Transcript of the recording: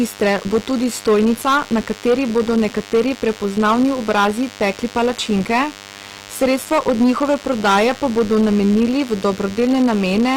Istre bo tudi stojnica, na kateri bodo nekateri prepoznavni obrazi pekli palačinke, sredstva od njihove prodaje pa bodo namenili v dobrodelne namene,